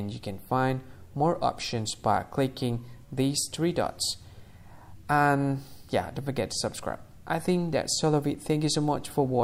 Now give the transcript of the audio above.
you can find more options by clicking these three dots. And yeah, don't forget to subscribe. I think that's all of it. Thank you so much for